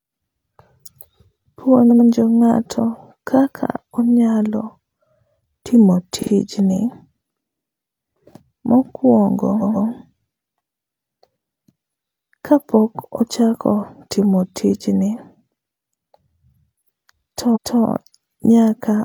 Puonjo ng'ato kaka onyalo timo tijni. Mokwongo, kapok ochako timo tijni to nyaka